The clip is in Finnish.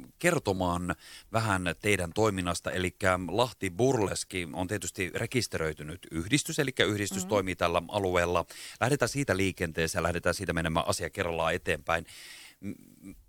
kertomaan vähän teidän toiminnasta, eli Lahti Burleski on tietysti rekisteröitynyt yhdistys, eli yhdistys mm-hmm. toimii tällä alueella. Lähdetään siitä liikenteeseen, lähdetään siitä menemään asia kerrallaan eteenpäin.